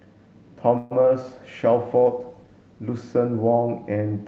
Thomas Shelford Lucien Wang and